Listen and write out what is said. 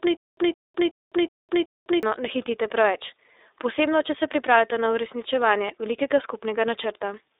ne hitite preveč, posebno če se pripravljata na uresničevanje velikega skupnega načrta.